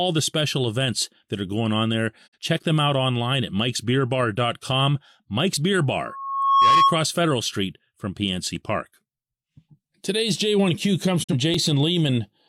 the special events that are going on there. Check them out online at mikesbeerbar.com. Mike's Beer Bar, right across Federal Street from PNC Park. Today's J1Q comes from Jason Lehman,